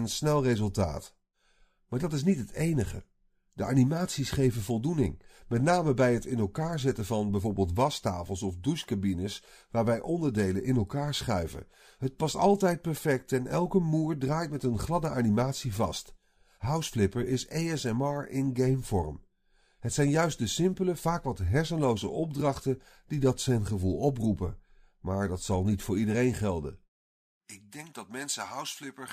snel resultaat. Maar dat is niet het enige. De animaties geven voldoening, met name bij het in elkaar zetten van bijvoorbeeld wastafels of douchecabines, waarbij onderdelen in elkaar schuiven. Het past altijd perfect en elke moer draait met een gladde animatie vast. Houseflipper is ASMR in game vorm. Het zijn juist de simpele, vaak wat hersenloze opdrachten die dat zengevoel oproepen. Maar dat zal niet voor iedereen gelden. Ik denk dat mensen Flipper